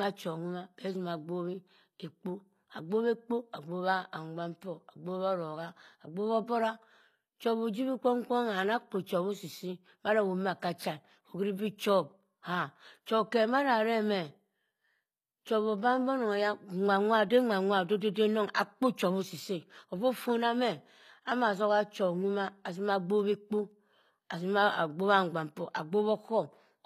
chow duma beh zima bowi ekpo akbowehkpo agbowa agbangbang por aaowo aroha obowo obarah chow joiwi kpon kpoeh anah kpo chowo si si madah woh men aka cha ohuribi chow ha chow keh mada reh meh chow obang onongheya nwa wademanwa odeyaynong akpo chow a si say ovoh fonah meh amah zoha clow suma azima bowe ekpo azima abowi agbang kwo ogbowo ham